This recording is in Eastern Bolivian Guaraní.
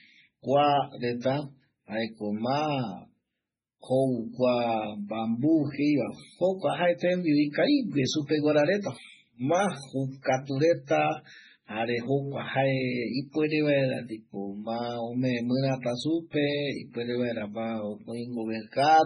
kuareta jaeko ma jou jaeko kua mbambu jeiva, jokua jae tembiu ikavigue supeguara reta ma joukatu reta jare jokua jae ipuere vaera ndipo ma ome mirata supe, ipuere vaera ma omoingove katu